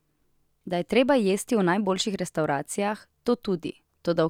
Da je treba jesti v najboljših restavracijah, to tudi, toda